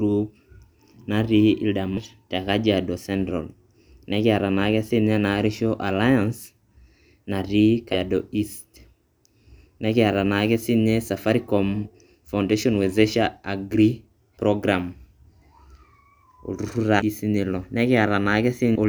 Group natii ildamat te Kajiado Central, nekiata naake siinye Narresho Aliance natii Kajiado East. Nekiata naake siinye Safaricom Foundation Wezesha Agri Program, olturur taake sininye ilo. Nekiata naake sininye